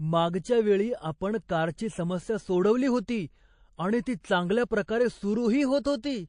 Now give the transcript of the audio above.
मागच्या वेळी आपण कारची समस्या सोडवली होती आणि ती चांगल्याप्रकारे सुरूही होत होती.